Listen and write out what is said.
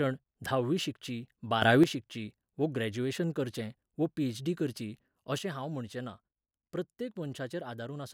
धाव्वी शिकची, बारावी शिकची, वो ग्रॅजुयेशन करचें, वो पीएचडी करची अशें हांव म्हणचें ना. प्रत्येक मनशाचेर आदारून आसा